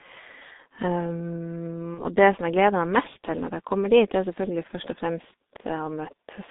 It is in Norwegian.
Og det som jeg gleder meg mest til når jeg kommer dit, det er selvfølgelig først og fremst å møte